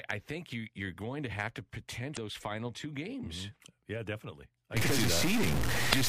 I think you you're going to have to potentially those final two games. Mm-hmm. Yeah, definitely. I because of that. seeding. just